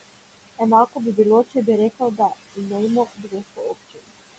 Enako bi bilo, če bi rekel, da imejmo dvesto občin.